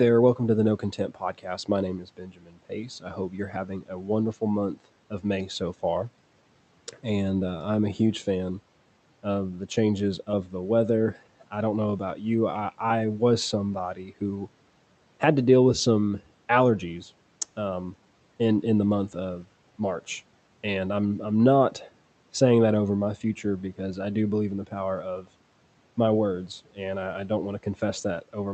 there, welcome to the No Content Podcast. My name is Benjamin Pace. I hope you're having a wonderful month of May so far. And uh, I'm a huge fan of the changes of the weather. I don't know about you, I, I was somebody who had to deal with some allergies um, in, in the month of March. And I'm, I'm not saying that over my future because I do believe in the power of my words. And I, I don't want to confess that over